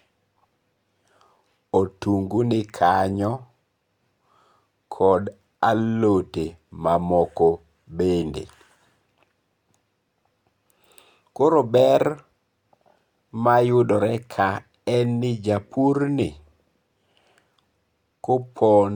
otungu nikanyo kod alote mamoko bende, koro ber mayudore ka eni japurni koponono